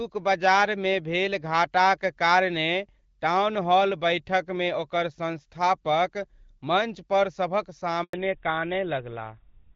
क बजारमे भेल घाटाक कारणेँ टाउनहॉल बैठकमे ओकर सँस्थापक मञ्चपर सभक सामने कानय लगलाह।